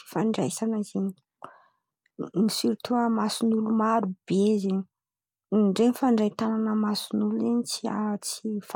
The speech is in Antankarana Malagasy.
fifandraisan̈a zen̈y. Sirto amy mason'olo marô be zen̈y. Ndray fandray tan̈ana amy mason'olo